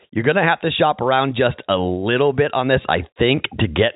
You're going to have to shop around just a little bit on this, I think, to get